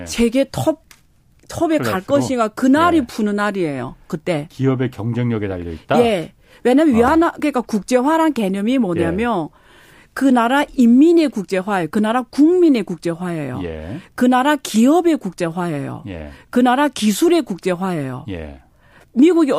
세계 톱 톱에 갈 것인가 그날이 예. 부는 날이에요. 그때 기업의 경쟁력에 달려 있다. 예. 왜냐면 하 아. 어. 위안화 그러니까 국제화란 개념이 뭐냐면 예. 그 나라 인민의 국제화예요. 그 나라 국민의 국제화예요. 예. 그 나라 기업의 국제화예요. 예. 그 나라 기술의 국제화예요. 예. 미국이